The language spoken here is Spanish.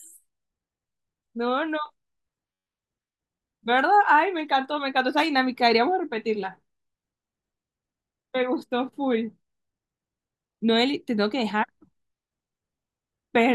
No, no. ¿Verdad? Ay, me encantó, me encantó esa dinámica. Deberíamos repetirla. Me gustó full. Noeli, te tengo que dejar. Perdón,